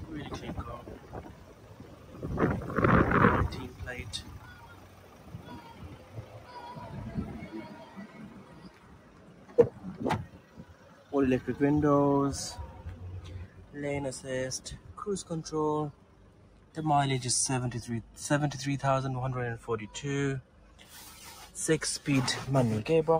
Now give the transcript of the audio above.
all electric windows lane assist cruise control the mileage is 73 73,142 six speed manual gearbox